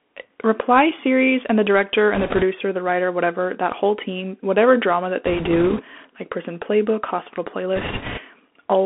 Reply series and the director and the producer, the writer, whatever, that whole team, whatever drama that they do, like Prison Playbook, Hospital Playlist,